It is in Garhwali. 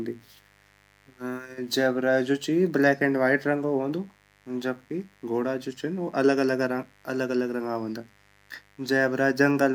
ज़ेबरा जु ची ब्लैक एंड वाइट रंगो वोंदु जबकि घोडा जू छिन उ अलग-अलग रंगा वोन्दा ज़ेबरा जंगल